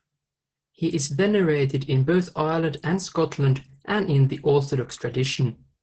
He is venerated in both Ireland and Scotland and in the Orthodox tradition.